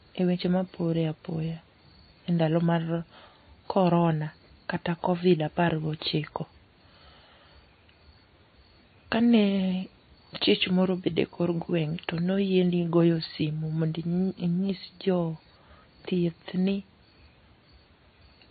e weche mapore apoya endalo mar korona kata Covid apar gochiko. Kane chich moro obedo ekor gweng' to noyieni goyo simu mondo inyis jo thieth ni